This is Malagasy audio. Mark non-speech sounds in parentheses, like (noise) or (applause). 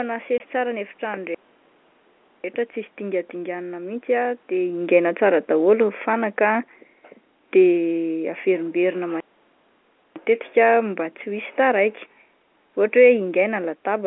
asesy tsara ny efitrano rehetra tsisy dingadinganina mihintsy ah de hingaina tsara daholo ny fanaka ah de averimberina matetika mba tsy ho hisy taraiky (noise) ohatra hoe hingaina ny latabatra,